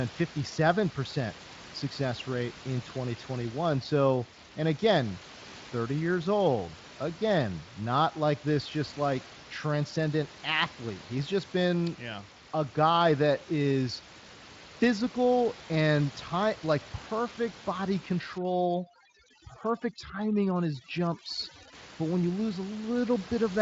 then 57% success rate in 2021. So, and again, 30 years old. Again, not like this, just like transcendent athlete. He's just been yeah. a guy that is physical and time, like perfect body control, perfect timing on his jumps but when you lose a little bit of